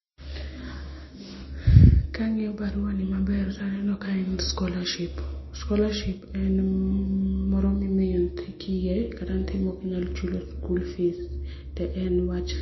Kang'iyo barua ni maber to aneno ka en scholarship. Sholarship en moro mi imiyo n nyithi kiye kata nyithi ma ok nyal chulo school fees to en wach